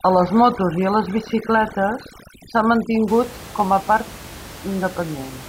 a les motos i a les bicicletes s'ha mantingut com a part independent.